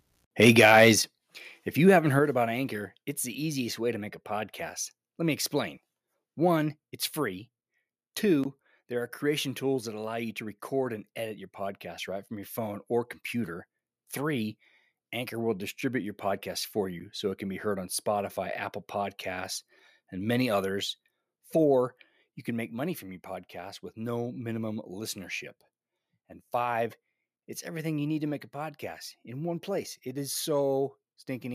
Hey guys. If you haven't heard about Anchor, it's the easiest way to make a podcast. Let me explain. One, it's free. Two, there are creation tools that allow you to record and edit your podcast right from your phone or computer. Three, Anchor will distribute your podcast for you so it can be heard on Spotify, Apple Podcasts, and many others. Four, you can make money from your podcast with no minimum listenership. And five, it's everything you need to make a podcast in one place. It is so Stinking